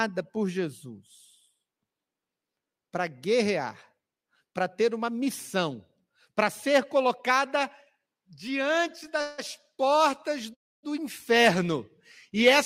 por Jesus para guerrear, para ter uma missão para ser colocada diante das portas do inferno. E